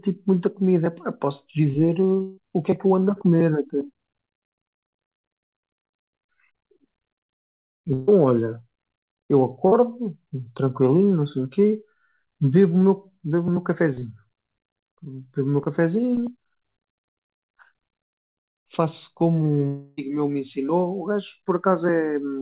tipo muita comida, epá, posso te dizer eh, o que é que eu ando a comer. até. Então, olha, eu acordo, tranquilinho, não sei o quê, bebo o meu, bebo o meu cafezinho. Bebo meu cafezinho, faço como um amigo meu me ensinou. O gajo, por acaso, é,